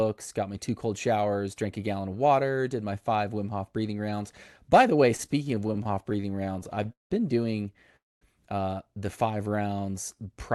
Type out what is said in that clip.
books. Got my two cold showers, drank a gallon of water, did my five Wim Hof breathing rounds. By the way, speaking of Wim Hof breathing rounds, I've been doing uh, the five rounds